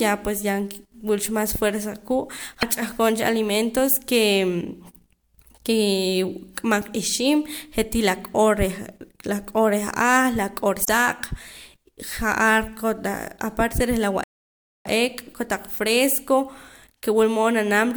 ya pues ya wulcha más fuerza kuu' ch'ahqon cha alimentos ke kee rik'amam ka ixiim je'tii la q'oor reh la r'oor reh aj la q'oor saq ja'ar kotaq aparte reh la wa'ek kotaq fresco ke wulmood na'nam